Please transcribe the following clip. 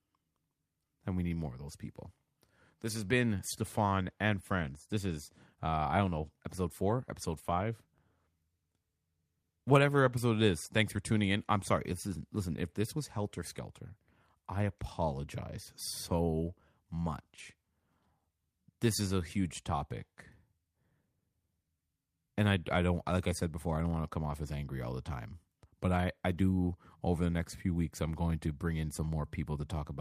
And we need more of those people. This has been Steffan and Friends. This is, uh, I don't know, episode four, episode five. Whatever episode it is, thanks for tuning in. I'm sorry. This is listen. If this was Helter Skelter, I apologize so much. This is a huge topic, and I I don't like I said before. I don't want to come off as angry all the time. But I, I do, over the next few weeks, I'm going to bring in some more people to talk